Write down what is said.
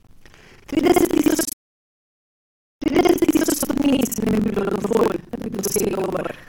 Trideset tisoč stopnic ne bi bilo dovolj, da bi dosegel vrh!